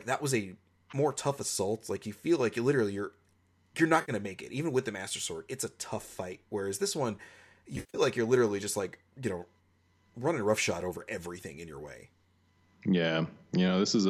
that was a more tough assault. Like you feel like you literally you're you're not gonna make it, even with the Master Sword. It's a tough fight. Whereas this one, you feel like you're literally just like you know running roughshod over everything in your way. Yeah, you know this is